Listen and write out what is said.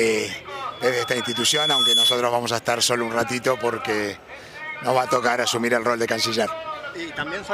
desde, desde esta institución, aunque nosotros vamos a estar solo un ratito porque nos va a tocar asumir el rol de canciller. Y también